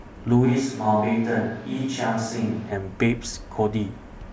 Louis Mountbatten Yee Chia Hsing and Babes Conde